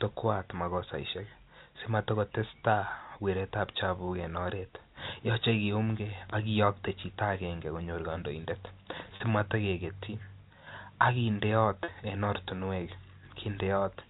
Mata kotestai wirtaetab chapuk en oret yochei kiyumge ak kiyokte chito agenge konyor kandoindet asi mata keketyi ak kechob en ortinwek